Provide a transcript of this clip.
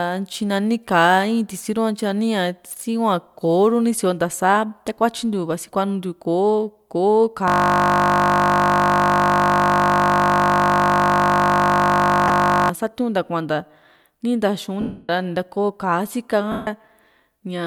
ntyi nani kap a in tisiru ka ntyi nani´a si hua kò´o ru ni sio ntasa takuatyintiu vasi kuanuntiu kò´o kò´o ka´a sa tiu´n nta kuanta ni nta xu´u ra ni ntakoo ka´a sika ká´ra ña